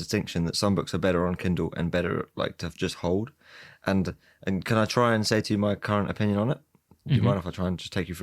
distinction that some books are better on Kindle and better like to just hold. And and can I try and say to you my current opinion on it? Do you mm-hmm. mind if I try and just take you through